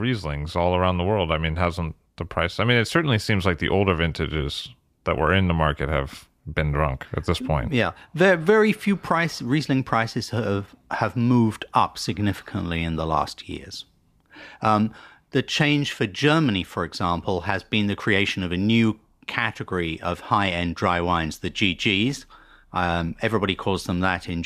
Rieslings all around the world, I mean, hasn't the price? I mean, it certainly seems like the older vintages that were in the market have been drunk at this point. Yeah, there very few price Riesling prices have have moved up significantly in the last years. Um, the change for Germany, for example, has been the creation of a new category of high-end dry wines, the GGs. Um, everybody calls them that in